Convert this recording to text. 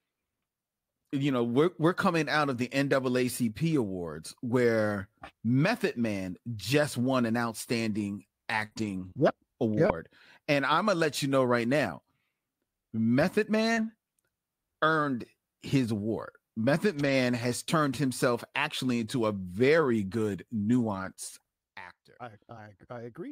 you know, we're we're coming out of the NAACP awards where Method Man just won an outstanding acting yep. award. Yep. And I'm gonna let you know right now, Method Man earned his award. Method Man has turned himself actually into a very good nuanced actor. I, I, I agree.